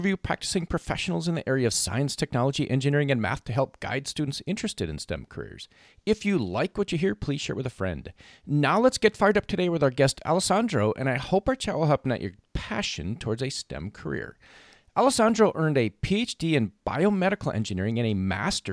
interview practicing professionals in the area of science, technology, engineering, and math to help guide students interested in STEM careers. If you like what you hear, please share with a friend. Now let's get fired up today with our guest, Alessandro, and I hope our chat will help ignite your passion towards a STEM career. Alessandro earned a PhD in biomedical engineering and a master's